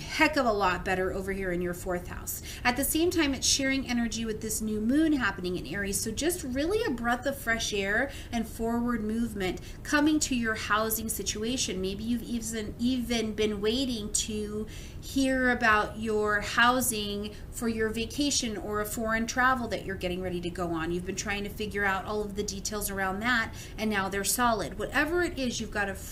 heck of a lot better over here in your fourth house. At the same time, it's sharing energy with this new moon happening in Aries. So just really a breath of fresh air and forward movement coming to your housing situation. Maybe you've even, even been waiting to hear about your housing for your vacation or a foreign travel that you're getting ready to go on. You've been trying to figure out all of the details around that, and now they're solid. Whatever it is, you've got a